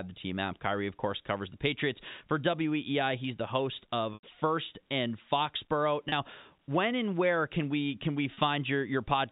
The Team app. Khari, of course, covers the Patriots for WEEI. He's the host of First and Foxborough. Now, when and where can we can we find your your podcast